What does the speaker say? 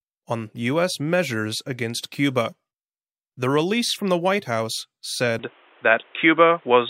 on U.S. measures against Cuba. The release from the White House said that Cuba was